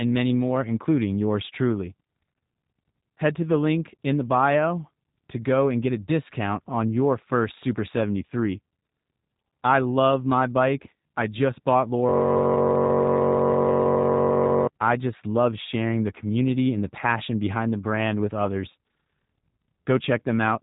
and many more, including yours truly. Head to the link in the bio to go and get a discount on your first Super 73. I love my bike. I just bought Laura I just love sharing the community and the passion behind the brand with others. Go check them out